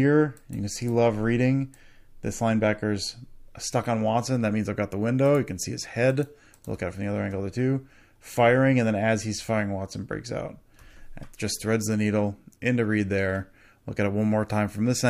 here. You can see Love reading. This linebacker's stuck on Watson. That means I've got the window. You can see his head. Look at it from the other angle too. Firing, and then as he's firing, Watson breaks out. just threads the needle into Reed there. Look at it one more time from this